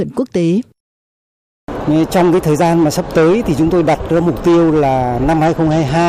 quốc tế. Trong cái thời gian mà sắp tới thì chúng tôi đặt ra mục tiêu là năm 2022